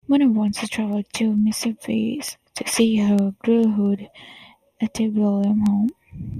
Mona wants to travel to Mississippi to see her girlhood antebellum home.